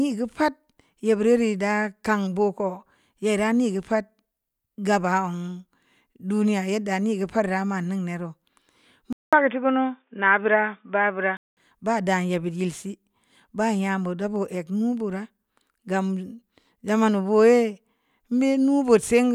gə pa'at ye bunii da gam bōo ko ye ra ni gə pa'at gaba'un duniya yedda nē gə pa'at rama reu ne reu mufanko tukunu na bēra ba bira ba dan ye bi el si ba yam bō dō bōo ek nu bura gamu gamu nu go'ae buni kə bud sēngə